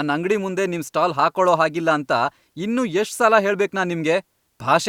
ನನ್ ಅಂಗ್ಡಿ ಮುಂದೆ ನಿಮ್ ಸ್ಟಾಲ್ ಹಾಕೊಳೋ ಹಾಗಿಲ್ಲ ಅಂತ ಇನ್ನೂ ಎಷ್ಟ್ ಸಲ ಹೇಳ್ಬೇಕ್ ನಾನ್ ನಿಮ್ಗೆ?! ಭಾಷೆ